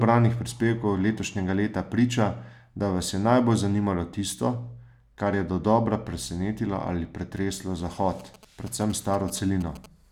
branih prispevkov letošnjega leta priča, da vas je najbolj zanimalo tisto, kar je dodobra presenetilo ali pretreslo Zahod, predvsem staro celino.